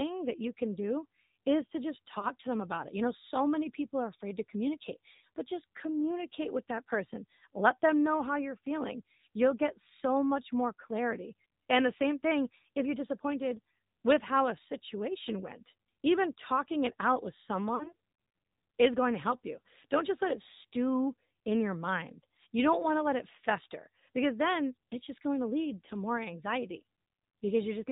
thing that you can do is to just talk to them about it. You know, so many people are afraid to communicate, but just communicate with that person. Let them know how you're feeling. You'll get so much more clarity. And the same thing if you're disappointed with how a situation went. Even talking it out with someone is going to help you. Don't just let it stew in your mind. You don't want to let it fester because then it's just going to lead to more anxiety because you're just